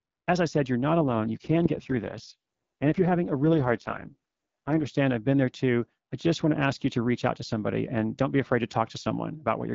As I said, you're not alone. You can get through this. And if you're having a really hard time, I understand I've been there too. I just want to ask you to reach out to somebody and don't be afraid to talk to someone about what you're